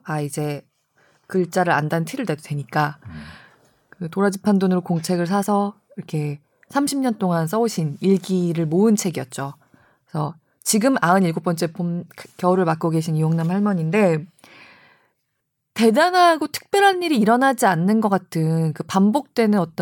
아 이제 글자를 안다는 티를 내도 되니까 음. 그 도라지 판돈으로 공책을 사서 이렇게 30년 동안 써오신 일기를 모은 책이었죠. 그래서 지금 97번째 봄 겨울을 맞고 계신 이용남 할머니인데 대단하고 특별한 일이 일어나지 않는 것 같은 그 반복되는 어떤